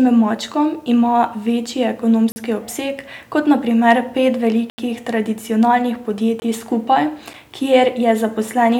mačkom ima večji ekonomski obseg kot na primer pet velikih tradicionalnih podjetij skupaj, kjer je zaposlenih